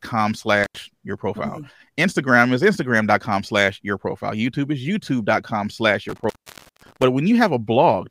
slash your profile. Mm-hmm. Instagram is instagram.com slash your profile. YouTube is youtube.com slash your But when you have a blog